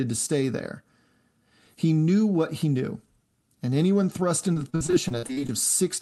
to stay there. He knew what he knew, and anyone thrust into the position at the age of